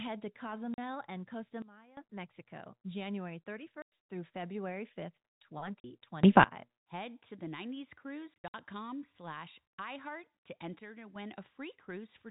head to Cozumel and Costa Maya, Mexico, January 31st through February 5th, 2025. Head to the90scruise.com slash iHeart to enter to win a free cruise for